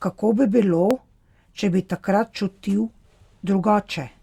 Kako bi bilo, če bi takrat čutil drugače?